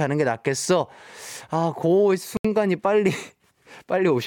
가는 게 낫겠어. 아그 순간이 빨리 빨리 오셔야